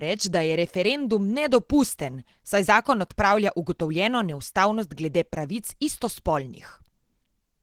da je referendum nedopusten, saj zakon odpravlja ugotovljeno neustavnost glede pravic istospolnih.